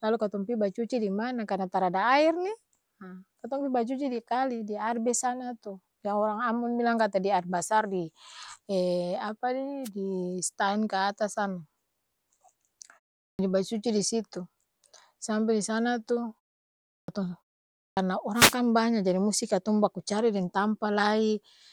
lalu katong pi bacuci di mana? Karna tarada aer ni ha katong pi bacuci di kali di arbes sana tu, yang orang ambon bilang kata di aer basar di di stain ka atas sana jadi bacuci disitu, sampe disana tu, katong karna orang kan banya jadi musti katong baku cari deng tampa lai,